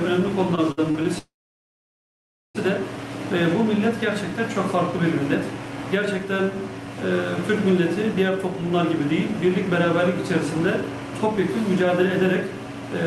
önemli konulardan birisi de bu millet gerçekten çok farklı bir millet. Gerçekten ee, Türk milleti diğer toplumlar gibi değil, birlik beraberlik içerisinde topyekun mücadele ederek e,